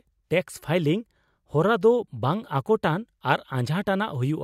tax filing ᱦᱚᱨᱟ ᱫᱚ ᱵᱟᱝ ᱟᱠᱚᱴᱟᱱ ᱟᱨ ᱟᱡᱷᱟᱴ ᱟᱱᱟᱜ ᱦᱩᱭᱩᱜᱼᱟ